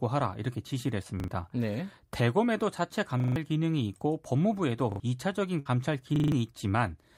보고하라 이렇게 지시를 했습니다. 네. 대검에도 자체 감찰 기능이 있고 법무부에도 2차적인 감찰 기능이 있지만